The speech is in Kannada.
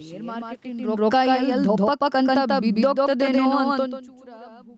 ಷೇರ್ ಮಾರ್ಕೆಟಿನ್‌ ರೊಕ್ಕಾ ಯಲ್ಲ್ ಧೊಪಕ್ ಅಂತ ಬಿದ್ದೋಗ್ತದೇನೋ ಅಂತೊಂಚೂರ ಭುಗಲ